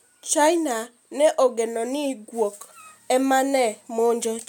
China ne ogeno n guok ema ne monjo